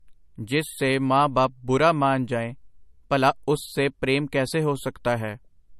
ਜਿਸ ਸੇ ਮਾਂ ਬਾਪ ਬੁਰਾ ਮਾਨ ਜਾਏਂ, ਭਲਾ ਉਸ ਸੇ ਪ੍ਰੇਮ ਕੈਸੇ ਹੋ ਸਕਤਾ ਹੈ.